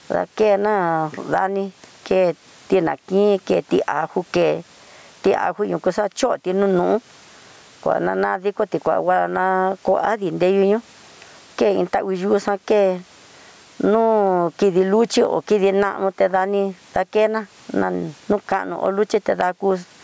dakena dani ke tinankin ké tiajo ke ti ajo yukuxa, choti nuno kunana dikoti ti kuanguana ko adii niño ñu kentangui yuxa ké, no kidii luchi o kidi nano tedani dakena, nan no kano hó luxhi tedaxkuxa